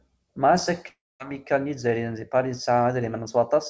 Ma ɣas akken lamikkal n yizzayriyen di Pari tesɛa idrimen s waṭas,